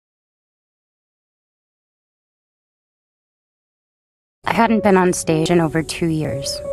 I hadn't been on stage in over two years,